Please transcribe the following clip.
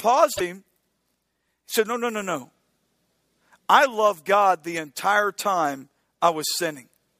paused him. He said, "No, no, no, no. I loved God the entire time I was sinning.